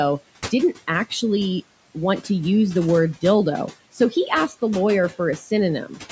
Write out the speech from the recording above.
didn't actually want to use the word dildo. So he asked the lawyer for a synonym.